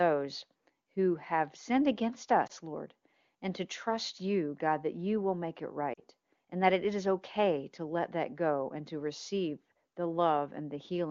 those who have sinned against us, Lord, and to trust you, God, that you will make it right and that it is okay to let that go and to receive the love and the healing